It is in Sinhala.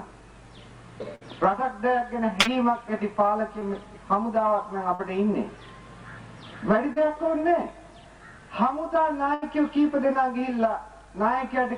රටක් දෙයක් ගැන හැඟීමක් ඇති පාලක හමුදාවක් නම් අපිට ඉන්නේ. වැඩි දෙයක් ඕනේ නැහැ. හමුදා නායකයෝ කීප දෙනා ගිහිල්ලා නායකයාට